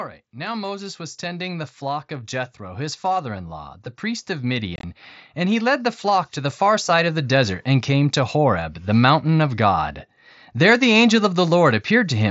right. Now Moses was tending the flock of Jethro, his father in law, the priest of Midian, and he led the flock to the far side of the desert and came to Horeb, the mountain of God. There the angel of the Lord appeared to him